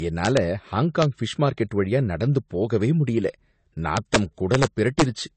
என்னால Hong Kong fish market வழியா நடந்து போகவே முடியல, நாத்தம் குடல பிரட்டிருச்சு.